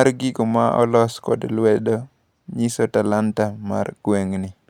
gigo maolos kod lwedo nyiso talanta mar gweng`ni.